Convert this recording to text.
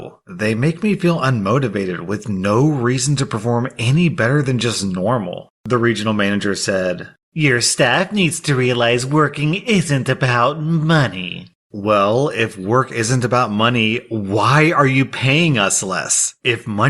They make me feel unmotivated with no reason to perform any better than just normal. The regional manager said, Your staff needs to realize working isn't about money. Well, if work isn't about money, why are you paying us less? If money